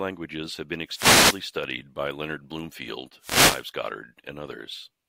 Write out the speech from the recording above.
languages have been extensively studied by Leonard Bloomfield, Ives Goddard, and others.